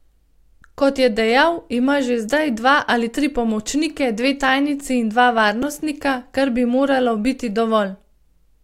Kot je dejal, ima že zdaj dva ali tri pomočnike, dve tajnici in dva varnostnika, kar bi moralo biti dovolj.